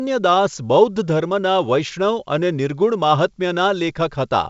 દાસ બૌદ્ધ ધર્મનાં વૈષ્ણવ અને નિર્ગુણ માહાત્મ્યનાં લેખક હતા.